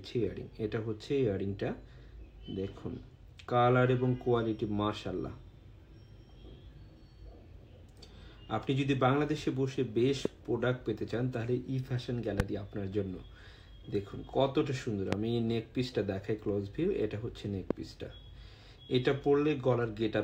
দিচ্ছি ইয়ারিং এটা হচ্ছে ইয়ারিংটা দেখুন কালার এবং কোয়ালিটি মাশাল্লাহ আপনি যদি বাংলাদেশে বসে বেশ প্রোডাক্ট পেতে চান তাহলে ই ফ্যাশন গ্যালারি আপনার জন্য দেখুন কতটা সুন্দর আমি নেক পিসটা দেখাই ক্লোজ ভিউ এটা হচ্ছে নেক পিসটা এটা পরলে গলার গেট আপ